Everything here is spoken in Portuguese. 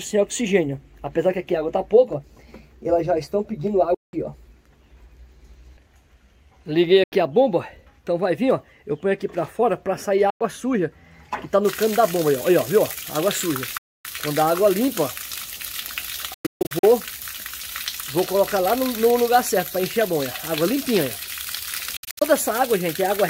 sem oxigênio. Apesar que aqui a água está pouca, elas já estão pedindo água aqui, ó. Liguei aqui a bomba, então vai vir, ó. Eu ponho aqui para fora para sair água suja, que está no cano da bomba, ó. Olha, ó, viu, ó, água suja. Quando a água limpa, aí eu vou, vou colocar lá no, no lugar certo para encher a bomba, Água limpinha, ó. Toda essa água, gente, é água